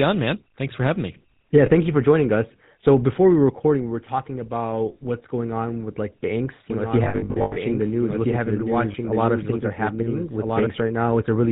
on, man. Thanks for having me. Yeah, thank you for joining us. So before we were recording, we were talking about what's going on with like banks. You know, if you haven't been watching the news or listening to the news, a lot of things are happening with banks right now. It's a really